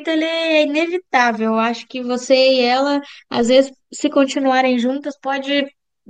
ele é inevitável. Eu acho que você e ela, às vezes, se continuarem juntas, pode,